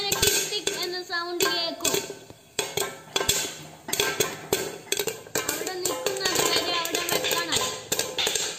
ടിക് എന്ന സൗണ്ട് കേൾക്കും അവിടെ അവിടെ